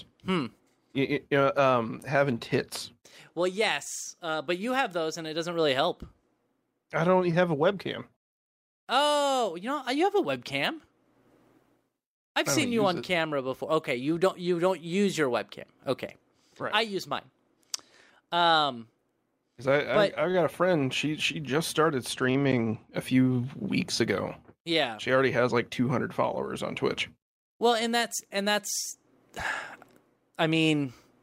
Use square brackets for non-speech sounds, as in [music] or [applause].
Hmm. You, you know, um, having tits. Well, yes, uh, but you have those, and it doesn't really help. I don't have a webcam. Oh, you know, uh, you have a webcam. I've seen you on it. camera before. Okay, you don't you don't use your webcam. Okay, right. I use mine. Um, because I, but, I have got a friend. She she just started streaming a few weeks ago. Yeah. She already has like 200 followers on Twitch. Well, and that's and that's, [sighs] I mean,